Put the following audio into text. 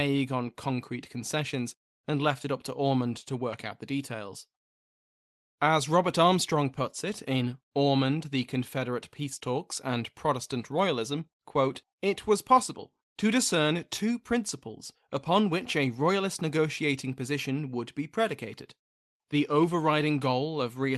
vague on concrete concessions, and left it up to Ormond to work out the details. As Robert Armstrong puts it in Ormond, the Confederate Peace Talks and Protestant Royalism, quote, it was possible to discern two principles upon which a Royalist negotiating position would be predicated the overriding goal of re